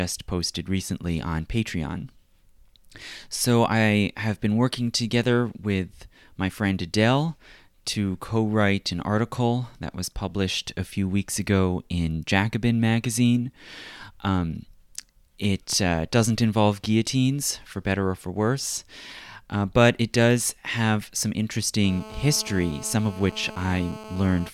just posted recently on Patreon. So I have been working together with my friend Adele to co write an article that was published a few weeks ago in Jacobin magazine. Um, it uh, doesn't involve guillotines, for better or for worse, uh, but it does have some interesting history, some of which I learned